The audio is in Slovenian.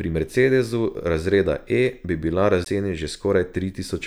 Pri mercedesu razreda E bi bila ceni že skoraj tri